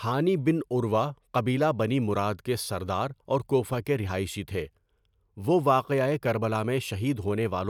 ہانی bin Urwa قبیلہ Bani Murad کے سردار اور کوفہ کے رہائشی تھے۔ وہ واقعہ کربلا میں شہید ہونے والوں